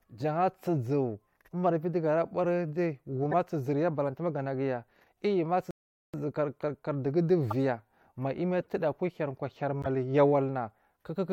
jan a suzu wo jan asuzu woma asusuriya malitima ganagu dugu du viya ma imi atudu a kwo hiya kwa hiyar mul yawalna kuku